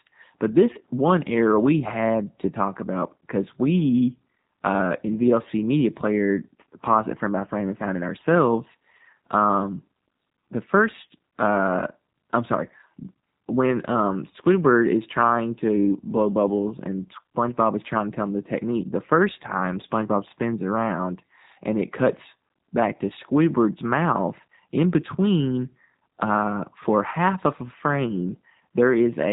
But this one error we had to talk about because we, uh, in VLC Media Player, paused it frame by frame and found it ourselves. Um, the first uh, I'm sorry, when um, Squidward is trying to blow bubbles and SpongeBob is trying to tell him the technique, the first time SpongeBob spins around and it cuts back to Squidward's mouth in between uh, for half of a frame there is a